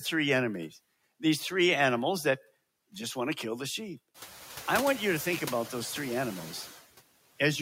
three enemies, these three animals that just want to kill the sheep. I want you to think about those three animals as